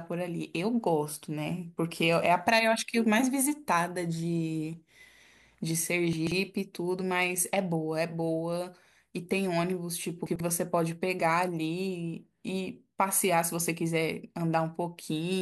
por ali. Eu gosto, né? Porque é a praia, eu acho que, mais visitada de de Sergipe e tudo, mas é boa, é boa. E tem ônibus, tipo, que você pode pegar ali e passear se você quiser andar um pouquinho.